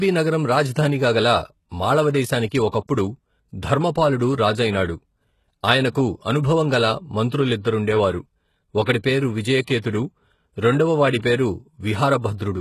కౌశాంబీనగరం రాజధానిగా గల, మాళవదేశానికి, ఒకప్పుడు, ధర్మపాలుడు రాజయినాడు, ఆయనకు, అనుభవంగల, మంత్రులిద్దరుండేవారు, ఒకడి పేరు, విజయకేతుడు, రెండవ వాడి పేరు, విహారభద్రుడు.